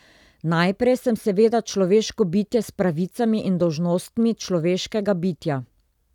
Najprej sem seveda človeško bitje s pravicami in dolžnostmi človeškega bitja.